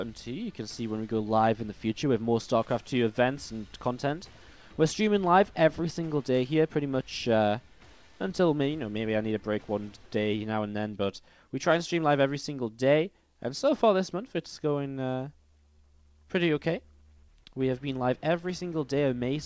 too. You can see when we go live in the future with more StarCraft 2 events and content. We're streaming live every single day here, pretty much uh, until me. You know, maybe I need a break one day now and then, but we try and stream live every single day. And so far this month, it's going uh, pretty okay. We have been live every single day of May